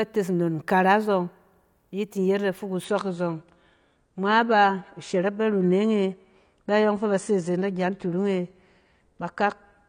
tes nnon nkara azↄng. iyit tin yet yitba fi kusↄk azↄng, ngma ba ishɛrɛp barunneng e bayↄng fɛ ba sɛze ne gyang turung e bakak